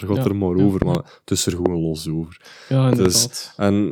god er maar over. Maar ja. het is er gewoon los over. Ja, dus, inderdaad. Dus, en